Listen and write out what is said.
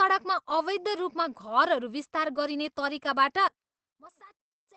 सडकमा अवैध रूपमा घरहरू विस्तार गरिने तरिकाबाट म साँच्चै